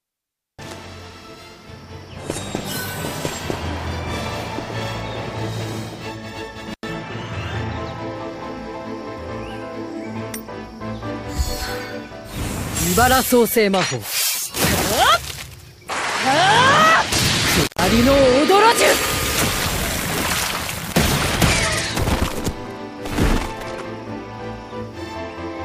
茨創生魔法下りのじゅ